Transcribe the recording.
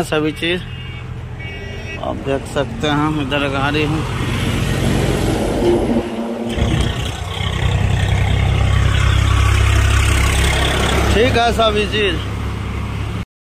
सभी चीज़ आप देख सकते हैं इधर गाड़ी है ठीक है सभी चीज़